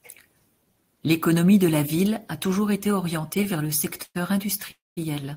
L'économie de la ville a toujours été orientée vers le secteur industriel.